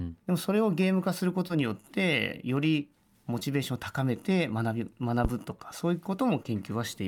でもそれをゲーム化することによってよりモチベーションを高めて学び学ぶとかそういうことも研究はしてい